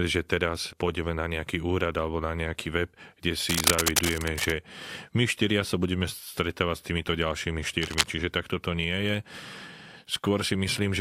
že teraz pôjdeme na nejaký úrad alebo na nejaký web, kde si zavidujeme, že my štyria sa budeme stretávať s týmito ďalšími štyrmi. Čiže takto to nie je. Skôr si myslím,